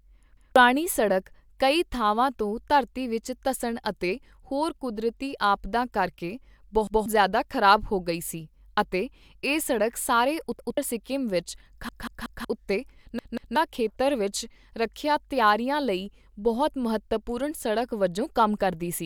ਪੁਰਾਣੀ ਸੜਕ ਕਈ ਥਾਵਾਂ ਤੋਂ ਧਰਤੀ ਵਿੱਚ ਧੱਸਣ ਅਤੇ ਹੋਰ ਕੁਦਰਤੀ ਆਪਦਾਂ ਕਰਕੇ ਬਹੁਤ ਜਿ਼ਆਦਾ ਖ਼ਰਾਬ ਹੋ ਗਈ ਸੀ ਅਤੇ ਇਹ ਸੜਕ ਸਾਰੇ ਉੱਤਰ ਸਿੱਕਮ ਵਿੱਚ ਖ਼ਾਸ ਤੌਰ ਉੱਤੇ ਨਥੁਲਾ ਖੇਤਰ ਵਿੱਚ ਰੱਖਿਆ ਤਿਆਰੀਆਂ ਲਈ ਬਹੁਤ ਮਹੱਤਵਪੂਰਨ ਸੜਕ ਵਜੋਂ ਕੰਮ ਕਰਦੀ